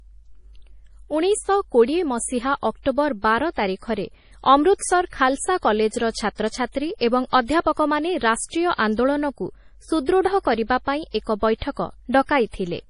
ଉଣେଇଶଶହ କୋଡ଼ିଏ ମସିହା ଅକ୍ଟୋବର ବାର ତାରିଖରେ, ଅମୃତସର ଖାଲସା କଲେଜର ଛାତ୍ରଛାତ୍ରୀ ଏବଂ ଅଧ୍ୟାପକମାନେ ରାଷ୍ଟ୍ରୀୟ ଆନ୍ଦୋଳନକୁ ସୁଦୃଢ଼ କରିବା ପାଇଁ ଏକ ବୈଠକ ଡକାଇଥିଲେ ।